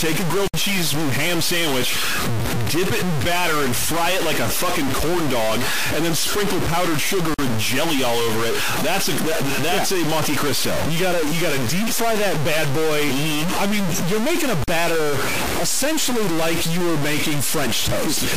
take a grilled cheese and ham sandwich, dip it in batter and fry it like a fucking corn dog and then sprinkle powdered sugar and jelly all over it that's a that, that's yeah. a monte cristo you gotta you gotta deep fry that bad boy mm-hmm. i mean you're making a batter essentially like you were making french toast it's the